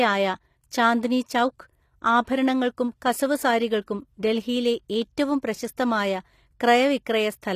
ചാന്ദ്‌നി ചൗക്ക്, ആഭരണങ്ങൾക്കും കസവു സാരികൾക്കും ഡൽഹിയിലെ ഏറ്റവും പ്രശസ്തമായ ക്രയവിക്രയ